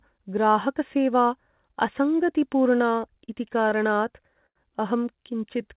ग्राहकसेवा असङ्गतिपूर्णा इति कारणात् अहं किञ्चित्